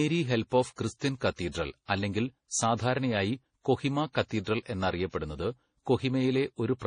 Mary help of Christian cathedral അല്ലെങ്കിൽ സാധാരണയായി Kohima cathedral എന്നറിയപ്പെടുന്നത്, കൊഹിമയിലെ ഒരു